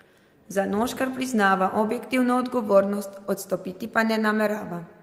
Zanoškar priznava objektivno odgovornost, odstopiti pa ne namerava.